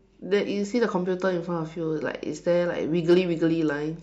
that you see the computer in front of you like is there like wiggly wiggly lines